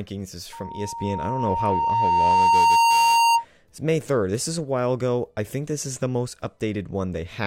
rankings. This is from ESPN. I don't know how how long ago this was. It's May third. This is a while ago. I think this is the most updated one they